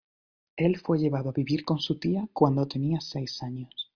Él fue llevado a vivir con su tía cuando tenía seis años.